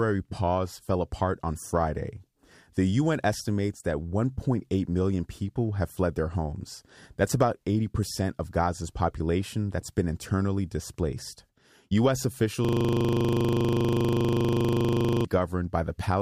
pause fell apart on Friday. The UN estimates that 1.8 million people have fled their homes. That's about 80% of Gaza's population that's been internally displaced. U.S. officials governed by the